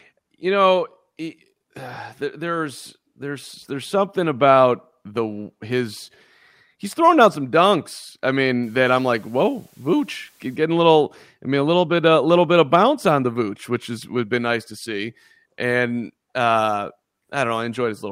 You know, uh, there's there's there's something about the his he's throwing out some dunks. I mean, that I'm like, whoa, Vooch getting a little, I mean, a little bit, a little bit of bounce on the Vooch, which is would been nice to see. And uh, I don't know, I enjoyed his little